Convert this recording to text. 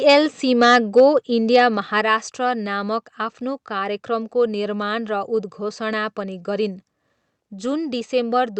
टिएलसीमा go India Maharashtra नामक आफ्नो कार्यक्रमको निर्माण र उद्घोषणा पनि गरिन्, जुन डिसेम्बर